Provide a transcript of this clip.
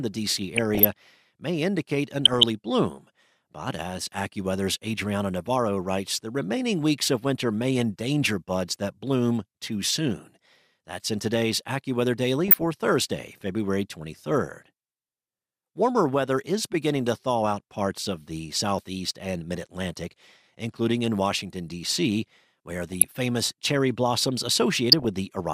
the D.C. area may indicate an early bloom. But as AccuWeather's Adriana Navarro writes, the remaining weeks of winter may endanger buds that bloom too soon. That's in today's AccuWeather Daily for Thursday, February 23rd. Warmer weather is beginning to thaw out parts of the southeast and mid Atlantic, including in Washington, D.C., where the famous cherry blossoms associated with the